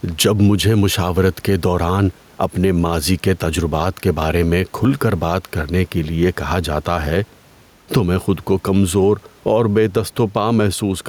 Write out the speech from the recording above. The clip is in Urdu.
جب مجھے مشاورت کے دوران اپنے ماضی کے تجربات کے بارے میں کھل کر بات کرنے کے لیے کہا جاتا ہے تو میں خود کو کمزور اور بے دست و پا محسوس